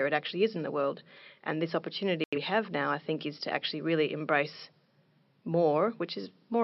it actually is in the world and this opportunity have now i think is to actually really embrace more which is more